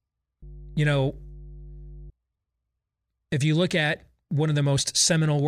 you know, if you look at one of the most seminal